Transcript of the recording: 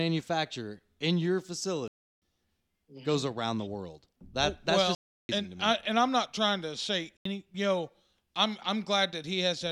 manufacture in your facility goes around the world. That that's well, just amazing to me. I, and I'm not trying to say any You Know, I'm I'm glad that he has that